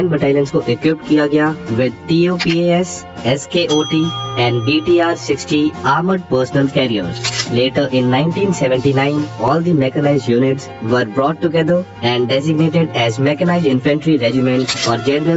10 battalions को equip किया गया with T SKOT and DTR-60 armored personal carriers. Later in 1979, all the mechanized units were brought together and designated as Mechanized Infantry Regiment और general